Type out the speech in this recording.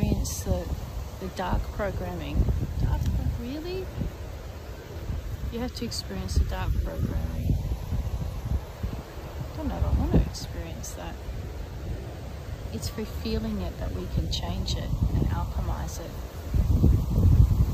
experience the, the dark programming. Dark, really? You have to experience the dark programming don't want to experience that. It's through feeling it that we can change it and alchemize it.